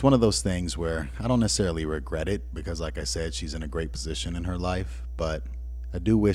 one of those things where I don't necessarily regret it because, like I said, she's in a great position in her life, but I do wish